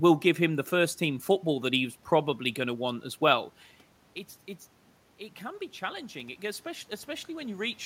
will give him the first team football that he's probably going to want as well it's it's it can be challenging it especially especially when you reach